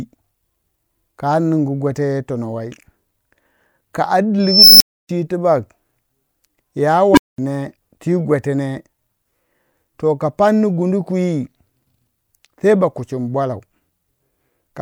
ka ari ningu gwete wei ka ar diigu yiti tubak ya wandi neh twi gwete ne kan panni gundu kwi sai ba kucin bwalau ka